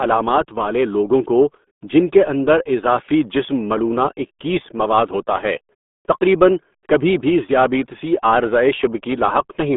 علامات والے لوگوں کو، جن کے اندر اضافی جسم ملونہ اکیس مواد ہوتا ہے، تقریباً کبھی بھی ذیابیطسی عارضۂ شبکی لاحق نہیں